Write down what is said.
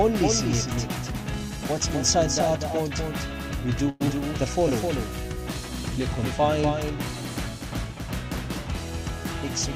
only select what's inside the artboard you do the following click on file